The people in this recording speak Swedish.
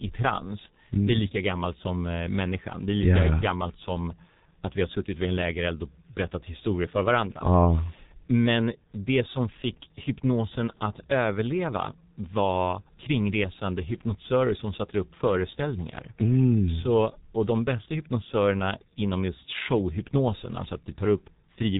i trans. Mm. Det är mm. lika gammalt som eh, människan, det är lika ja. gammalt som att vi har suttit vid en lägereld och berättat historier för varandra. Ah. Men det som fick hypnosen att överleva var kringresande hypnotisörer som satte upp föreställningar. Mm. Så, och de bästa hypnotisörerna inom just showhypnosen, alltså att du tar upp frivilliga